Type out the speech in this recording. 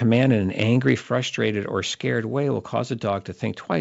command in an angry, frustrated, or scared way will cause a dog to think twice